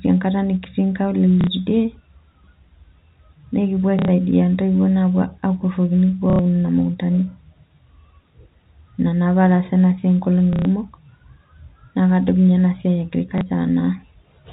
enkata nikitii inkaulele tidie naa ekipuo aaisaidia intoiwuo naa apuo akuroki nikipuo aun nena mukundani. Inaa naa paatasa enasiai inkolongi kumuk naa akudum enasiai eeagriculture naa .